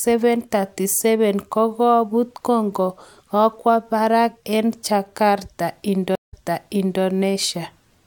737 kokoput ko kokokwa parak en jakarta, Indonesia.